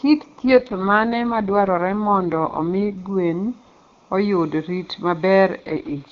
kit thieth mane madwarore mondo omi gwen oyud rit maber e ich?